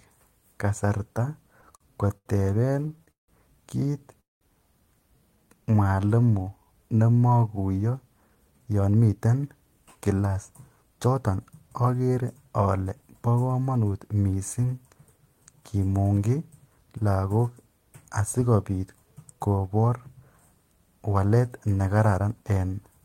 kasarta koteben kiit mwalimu nemokuiyo yoon miten kilas, choton okere olee bo komonut mising kimungyi lokok asikobit kobor walet nekararan en